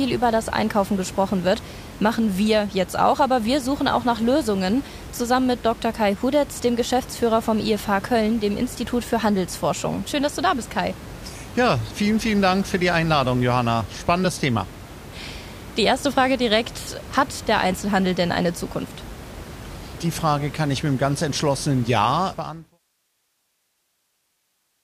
über das Einkaufen gesprochen wird. Machen wir jetzt auch, aber wir suchen auch nach Lösungen. Zusammen mit Dr. Kai Hudetz, dem Geschäftsführer vom IFH Köln, dem Institut für Handelsforschung. Schön, dass du da bist, Kai. Ja, vielen, vielen Dank für die Einladung, Johanna. Spannendes Thema. Die erste Frage direkt, hat der Einzelhandel denn eine Zukunft? Die Frage kann ich mit einem ganz entschlossenen Ja beantworten, was aber nicht heißt, dass der Einzelhandel